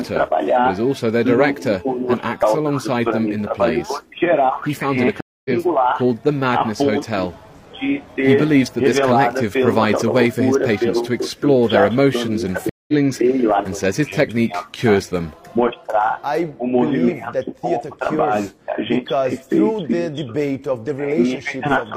who is is also their director and acts alongside them in the plays. He founded a collective called the Madness Hotel He believes that this collective provides a way for his patients to explore their emotions and feelings and says his technique né? cures them. I believe that theater cures because through the debate of the é, relationship of